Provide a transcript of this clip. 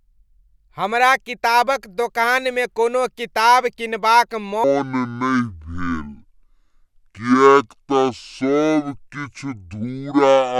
हमरा किताबक दोकानमे कोनो किताब किनबाक मन नहि भेल किएक तऽ सब किछु धूरा